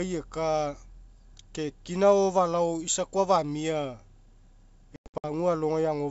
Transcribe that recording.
gaina falao isa koa famia, eu pagua alogai eu agofa'a